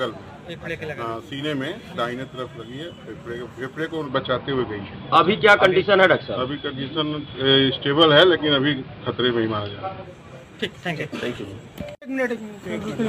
में हाँ, सीने में दाहिने तरफ लगी है फेफड़े फेफड़े को बचाते हुए गई है अभी क्या कंडीशन है डॉक्टर अभी कंडीशन स्टेबल है लेकिन अभी खतरे में ही मारा जा ठीक थैंक यू थैंक यू